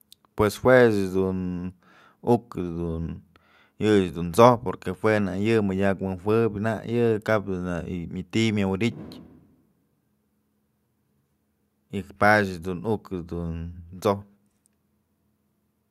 Pues juech dun uk ëch dun yëch dun t'sojpyë porque jue nak yë madyë wi'injuëb nak yëti'i myëwedytë y padyë ëch dun uk dun t'sokyë.